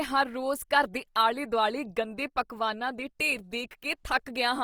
ਹਰ ਰੋਜ਼ ਘਰ ਦੇ ਆਲੇ ਦੁਆਲੇ ਗੰਦੇ ਪਕਵਾਨਾਂ ਦੇ ਢੇਰ ਦੇਖ ਕੇ ਥੱਕ ਗਿਆ ਹਾਂ